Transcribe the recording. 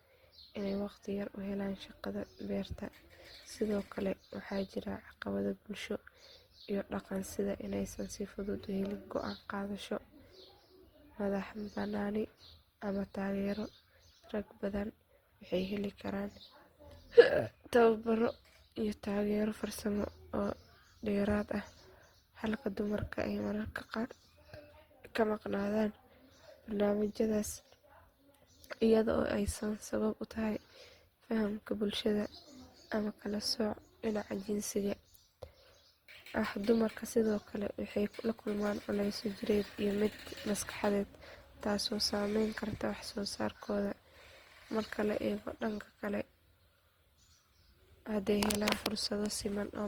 inay waqti yar u helaan shaqada beerta sidoo kale waxaa jirta caqabado bulsho iyo dhaqan sida inaysan si fudud u helin go’aan qaadasho madaxbannaani ama taageero rag badan waxay heli karaan tababaro iyo taageero farsamo oo dheeraad ah halka dumarka ay mararka qaar ka maqnaadaan barnaamijyadaas iyada oo ay sabab u tahay faham bulsheed ama kala sooc dhinaca jinsiga ah dumarku sidoo kale waxay la kulmaan culaysyo jireed iyo mid maskaxeed taasoo saameyn karta wax soo saarkooda marka la eego dhanka kale hadday helaan fursado